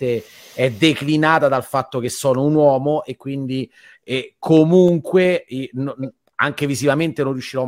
è declinata dal fatto che sono un uomo e quindi e eh, comunque eh, no, anche visivamente non riuscirò